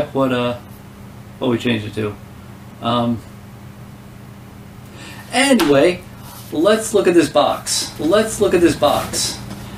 what uh, what we changed it to. Um, anyway, let's look at this box.